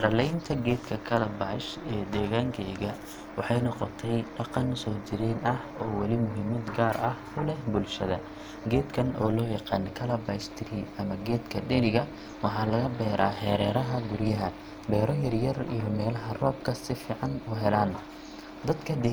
Beralaynta geedka calabash ee degaankeyga waxay noqotay dhaqan soo jireen ah oo weli muhiimad gaar ah u leh bulshada. Geedkan oo loo yaqaan calabash tree ama geedka dheriga, waxaa laga beeraa hareeraha guryaha, beero yaryar iyo meelaha roobka si fiican u helaan. Dadka